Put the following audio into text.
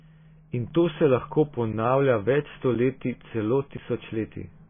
In to se lahko ponavlja več stoletij, celo tisočletij.